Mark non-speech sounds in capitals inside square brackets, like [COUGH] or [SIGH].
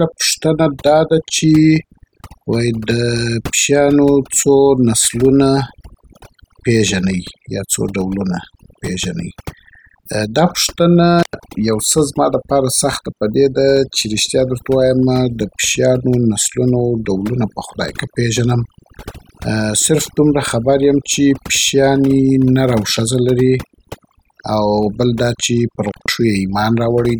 پوښتنه دا ده چې [HESITATION] وای د پيشيانو څو نسلونه پېژنئ يا څو ډولونه پېژنئ. دا پوښتنه يو څه زما د پاره سخته په دې ده چې ريشتيا درته ووایمه د پیشيانو نسلونه و ډولونه په خدای که پېژنم. صرف دومره خبر يم چې پیشيانې نر او ښځه لري؛ او بل دا چې پر یې ايمان راوړی